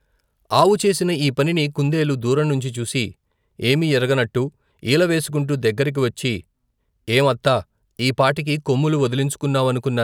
ఆవు చేసిన ఈ పనిని కుందేలు దూరం నుంచి చూసి, ఏమీ ఎరగనట్టు ఈలవేసుకుంటూ దగ్గిరికివచ్చి, ఏం, అత్తా? ఈ పాటికి కొమ్ములు వదిలించుకున్నావనుకున్నానే